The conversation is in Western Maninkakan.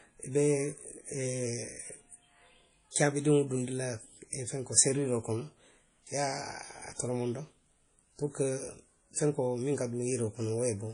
i be caabidiŋo dundi la ee, fenkoo, seruuroo kono. I ye a toromondo puruko fenkoo miŋ ka duw yiroo kono wo ye bo,